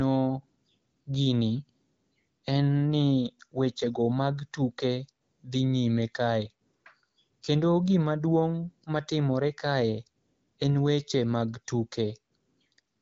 gini en ni wechego mag tuke dhi nyime kae. Kendo gimaduong' matimore kae en weche mag tuke.